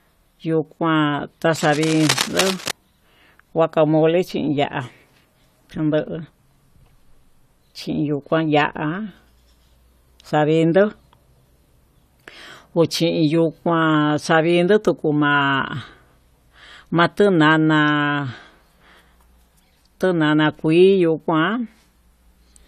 Yo'o kuan taxavii ndó guacamole chin ya'á, kanndó chiyuu kuá ya'á xavindo kuchiyo kuan xavindo, tukuu ma'a natu nana tuu nana kuiyó kuan